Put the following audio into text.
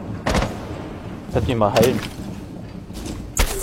könnte ihn mal heilen.